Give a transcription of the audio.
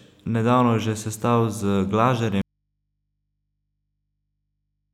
nedavno že sestal z Glažarjem,